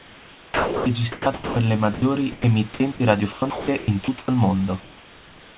Hanno registrato per le maggiori emittenti radiofoniche in tutto il mondo.